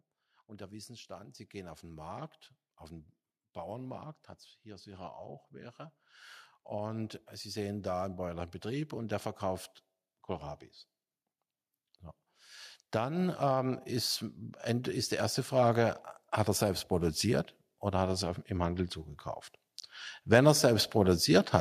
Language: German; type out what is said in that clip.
und der Wissensstand, Sie gehen auf den Markt, auf den Bauernmarkt, hat es hier sicher auch wäre, und Sie sehen da einen bäuerlichen Betrieb und der verkauft Kohlrabis. Dann ähm, ist, ist die erste Frage, hat er selbst produziert oder hat er es im Handel zugekauft? Wenn er selbst produziert